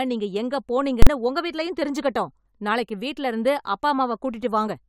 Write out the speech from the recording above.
நீங்க எங்க போனீங்கன்னு உங்க வீட்லயும் தெரிஞ்சுக்கட்டும், நாளைக்கு வீட்ல இருந்து அப்பா அம்மாவ கூட்டிட்டு வாங்க.